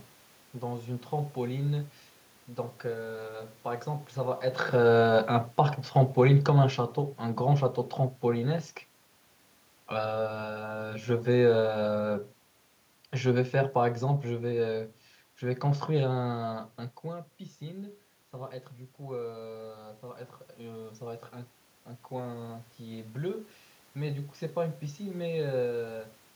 dans une trampoline. Donc, euh, par exemple, ça va être euh, un parc de trampoline comme un château, un grand château trampolinesque. Euh, je vais, euh, je vais faire, par exemple, je vais, euh, je vais construire un, un coin piscine. Ça va être du coup, euh, ça va être, euh, ça va être un, un coin qui est bleu, mais du coup, c'est pas une piscine, mais euh,